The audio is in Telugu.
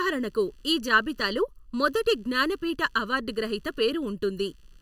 ఉదాహరణకు ఈ జాబితాలో మొదటి జ్ఞానపీఠ అవార్డు గ్రహీత పేరు ఉంటుంది.